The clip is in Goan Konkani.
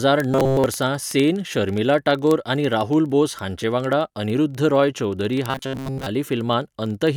हजार णव वर्सा सेन शर्मिला टागोर आनी राहुल बोस हांचे वांगडा अन्निरुध रॉय चौधरी हाच्या बंगाली फिल्मांत 'अंतहीन'